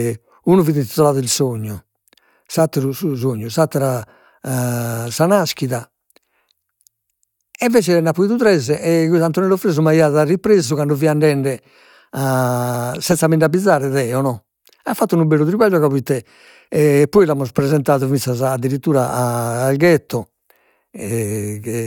unu fit intituladu il sogno, s'atteru su sognu, s'attera sa naschida e invece nd'apo idu tres e Antonello Fresu m'aiat ripresu cando fia andende senza mi nde abbizare deo no, e at fattu unu bellu tripagliu, ca proite e poi l'amus presentadu, finzas addirittura a al ghetto e